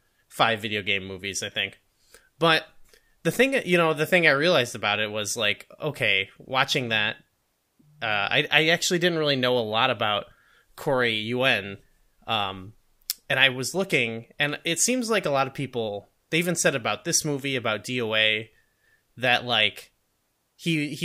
five video game movies, I think. But the thing, you know, the thing I realized about it was like, okay, watching that, uh, I I actually didn't really know a lot about Corey Yuen. Um, and I was looking, and it seems like a lot of people they even said about this movie about DOA that like he